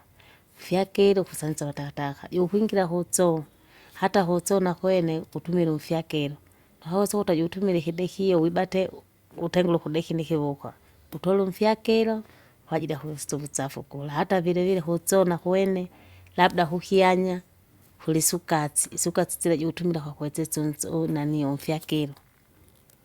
fyakira ukusanza watakataka, iukwingira kutso, hata kutso nakwene, kutumila umfyakilo, nakuwesa ukuta jutumila ikidekio wibate, ukudeki nikiwukwa, utole umfyakilo, kwajili akustu msafu kula, hata vilevile kutsona kwene, labda kukyanya, kulisukatsi. Isukatsi sila jikutumila kwakwesise unse- unani umfyakilo.